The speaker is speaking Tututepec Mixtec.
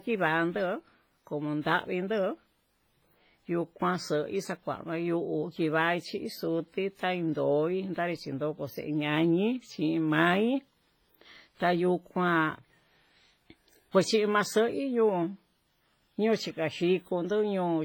takivandó kondavii ndo'ó yo'o kuan xakuan xayo'ó kivate xoche ta'í indo'i kuatuu xeña'a ñanii xhí ma'í takuñi xhii ma'í tayuu kuan kaxii maxoiyo ñoxhikachindo yo'o kondo